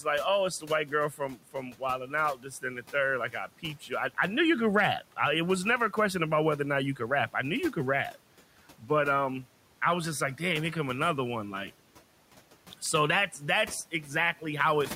like, oh, it's the white girl from from Wild Out, this then the third. Like I peeped you. I, I knew you could rap. I, it was never a question about whether or not you could rap. I knew you could rap. But um I was just like, damn, here come another one. Like so that's that's exactly how it